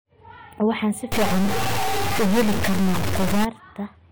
Waxaan si fiican u heli karnaa khudaarta